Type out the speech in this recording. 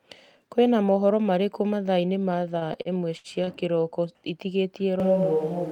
kwĩna mohoro marĩkũ mathaa-inĩ ma thaa ĩmwe cia kĩroko ĩtigĩtie robo ũmũthĩ